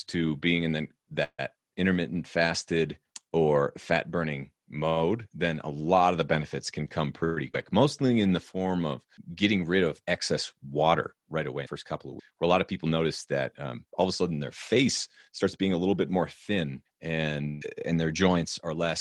to being in the, that intermittent fasted or fat burning mode, then a lot of the benefits can come pretty quick, mostly in the form of getting rid of excess water right away. First couple of weeks, where a lot of people notice that um, all of a sudden their face starts being a little bit more thin and and their joints are less